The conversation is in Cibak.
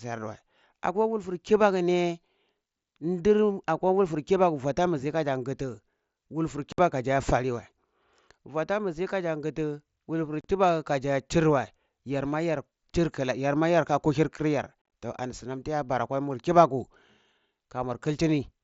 adiwa. Akwa wulfur kabaku ni ye ndir akwa wulfur kibaku vua tan ɓuzi kaza ngitu wulfur kibaku adi iya fali wei, vua tan ɓuzi kaja gitu wulfur kibaku kazi iya chir wei, yarma yar chir klai yarma yarka kuhir yar toh ani sunam tiya bara kwa mur kibaku kamur kikhini